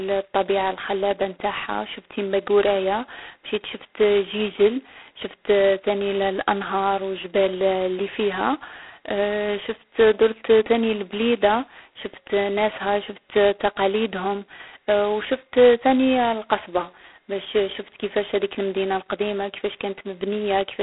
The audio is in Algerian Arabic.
الـ الطبيعة الخلابة نتاعها. شفت يما قورايا. مشيت شفت جيجل. شفت ثاني الـ الأنهار و الجبال لي فيها. شفت، درت تاني البليدة، شفت ناسها شفت تقاليدهم. و شفت تاني القصبة، باش شفت هاذيك المدينة القديمة كيفاش كانت مبنية كيفاش